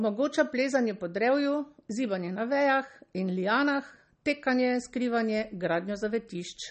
Omogoča plezanje po drevju, zibanje na vejah in lianah, tekanje, skrivanje, gradnjo zavetišč.